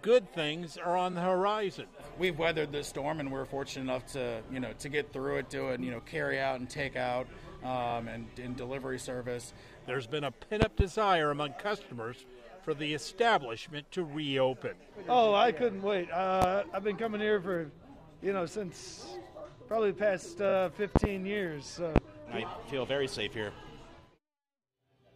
good things are on the horizon. We've weathered the storm, and we're fortunate enough to, you know, to get through it, do it, you know, carry out and take out, um, and, in delivery service. There's been a pent-up desire among customers for the establishment to reopen. Oh, I couldn't wait. Uh, I've been coming here for, you know, since probably the past uh, 15 years. So. I feel very safe here.